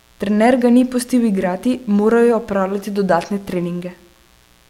Trener ga ni pustil igrati, moral je opravljati dodatne treninge.